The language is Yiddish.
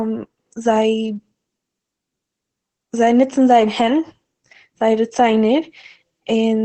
זיי.. זיי נוצן זייער הענט זייערע ציינער און